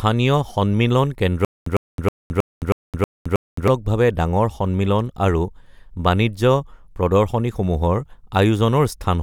স্থানীয় সন্মিলন কেন্দ্ৰটো তুলনামূলকভাৱে ডাঙৰ সন্মিলন আৰু বাণিজ্য প্ৰদৰ্শনীসমূহৰ আয়োজনৰ স্থান